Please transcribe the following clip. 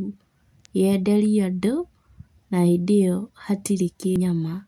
yenderio andũ na hĩndĩ ĩyo hatirĩ kĩndũ nyama